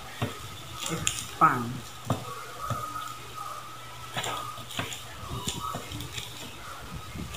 expand